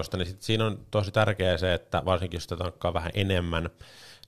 niin sit siinä on tosi tärkeää se, että varsinkin jos sitä tankkaa vähän enemmän,